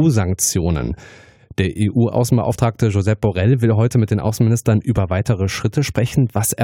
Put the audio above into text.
EU-Sanktionen. Der EU-Außenbeauftragte Josep Borrell will heute mit den Außenministern über weitere Schritte sprechen. Was